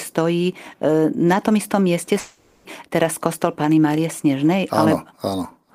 stojí, e, na tom istom mieste teraz kostol Pany Marie Snežnej? Áno, ale... áno.